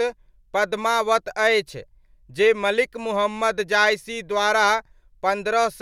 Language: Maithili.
पद्मावत अछि, जे मलिक मुहम्मद जयसी द्वारा पन्द्रह